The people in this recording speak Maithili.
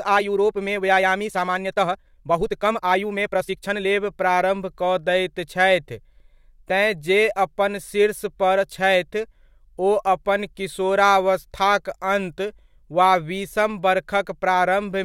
आ यूरोपमे व्यायामी सामान्यतः बहुत कम आयुमे प्रशिक्षण लेब प्रारम्भ कऽ दैत छथि तेँ जे अपन शीर्ष पर छथि ओ अपन किशोरावस्थाक अन्त वा बीसम बरखक प्रारम्भमे